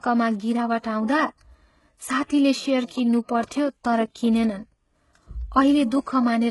गिरावट आउँदा साथील सेयर किन्नुपर्थ्यो तर किनेनन्। अहिले दुःख मानेर